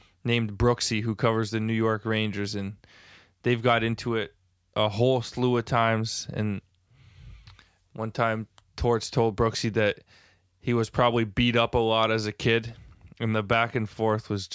named Brooksy who covers the New York Rangers, and they've got into it a whole slew of times. And one time, Torts told Brooksy that he was probably beat up a lot as a kid, and the back and forth was